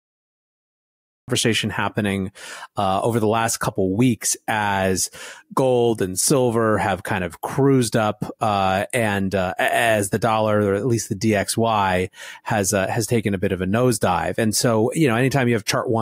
think conversation happening uh, over the last couple weeks as gold and silver have kind of cruised up, uh, and uh, as the dollar, or at least the DXY, has has taken a bit of a nosedive. And so, you know, anytime you have chart one